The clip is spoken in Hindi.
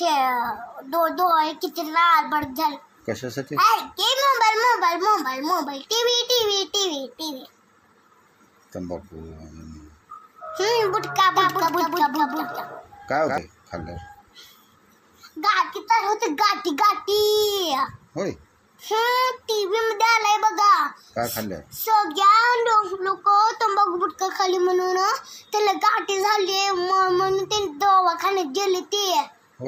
हे दो दो किती लाल फडक झालं कशासाठी mobile mobile mobile mobile TV TV TV TV तंबाकू हम्म बुटका बुटका बुटका बुटका काय होते गाठी तर होते गाठी गाठी होय हम्म टीव्ही मध्ये आलाय बघा काय सगळ्या लोक खाली म्हणून त्याला गाठी झाली म्हणून ते दवाखान्यात गेले ते